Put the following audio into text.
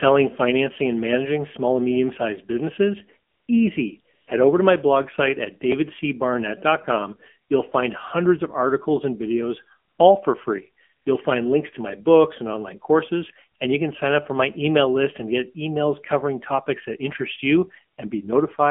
selling, financing, and managing small and medium sized businesses? Easy Head over to my blog site at davidcbarnett.com. You'll find hundreds of articles and videos, all for free. You'll find links to my books and online courses, and you can sign up for my email list and get emails covering topics that interest you and be notified